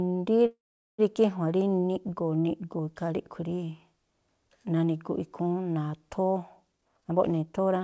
rí rikíjua̱n rí niꞌgo̱o̱ niꞌgo̱o̱, ikhaa ríꞌkhui̱ rí nani̱gu̱ꞌ ikhúún, na̱thóó wámbó ne̱thóó rá,